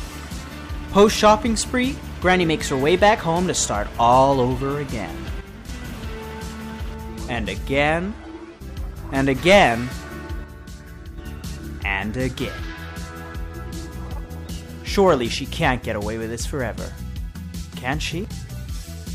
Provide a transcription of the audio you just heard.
Post shopping spree, Granny makes her way back home to start all over again and again, and again, and again. Surely she can't get away with this forever, can she?